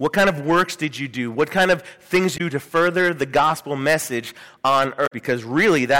What kind of works did you do? What kind of things do to further the gospel message on Because really,